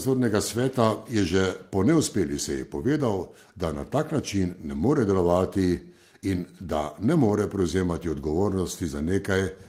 nadzornega sveta je že po neuspeli seji povedal, da na tak način ne more delovati in da ne more prevzemati odgovornosti za nekaj,